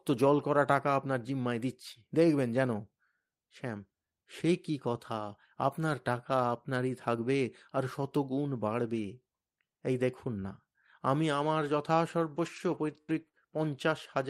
জল করা টাকা আপনার জিম্মায় দিচ্ছি দেখবেন যেন শ্যাম সে কি কথা আপনার টাকা আপনারই থাকবে আর শতগুণ বাড়বে এই দেখুন না আমি আমার যথাসর্বস্ব পৈতৃক পঞ্চাশ হাজার